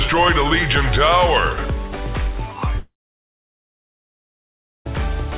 destroyed a Legion tower.